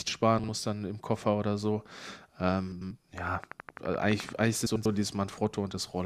sparen muss, dann im Koffer oder so. Ähm, ja, also eigentlich, eigentlich sind so dieses Manfrotto und das Roller